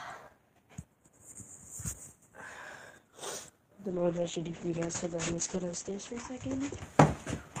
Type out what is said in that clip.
don't know what I should do for you guys. so on, let's go downstairs for a second